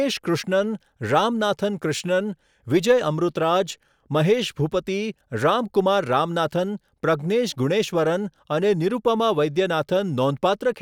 કૃષ્ણન, રામનાથન ક્રિષ્નન, વિજય અમૃતરાજ, મહેશ ભૂપતિ, રામકુમાર રામનાથન, પ્રજ્ઞેશ ગુણેશ્વરન અને નિરુપમા વૈદ્યનાથન નોંધપાત્ર